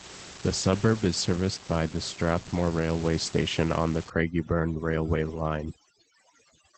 The suburb is serviced by the Strathmore railway station on the Craigieburn railway line.